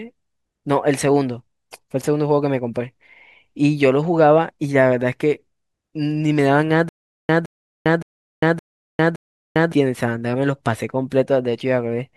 No, el segundo. Fue el segundo juego que me compré. Y yo lo jugaba y la verdad es que ni me daban ganas de en el San Andreas, me los pasé completos de hecho y al revés.